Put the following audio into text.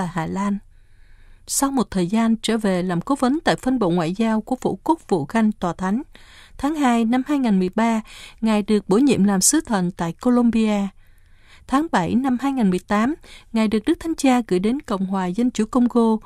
và Hà Lan sau một thời gian trở về làm cố vấn tại phân bộ ngoại giao của phủ Quốc vụ Ganh Tòa Thánh. Tháng 2 năm 2013, Ngài được bổ nhiệm làm sứ thần tại Colombia. Tháng 7 năm 2018, Ngài được Đức Thánh Cha gửi đến Cộng hòa Dân chủ Congo